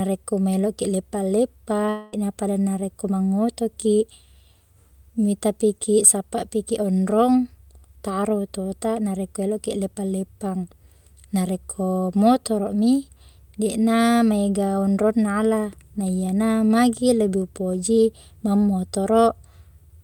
narekko maelokiq leppang-leppang, deqna pada narekko mangngotokiq, mitapikiq- sappapikiq onrong taro ototaq narekko maelokiq leppang-leppang. Narekko motoroqmi, deqna maega onrong naala. Naiyana magi lebi upoji mammotoroq